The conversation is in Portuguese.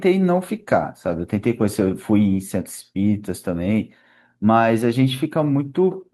não ficar, sabe? Eu tentei conhecer, eu fui em centros espíritas também, mas a gente fica muito